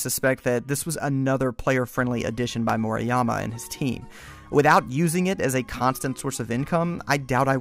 suspect that this was another player friendly addition by Moriyama and his team. Without using it as a constant source of income, I doubt I